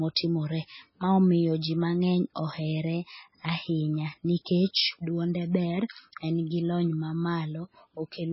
motimore. Ma omiyo ji mang'eny ohere ahinya nikech duonde ber, en gi lony ma malo, okelo